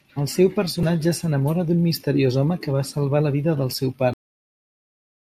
El seu personatge s'enamora d’un misteriós home que va salvar la vida del seu pare.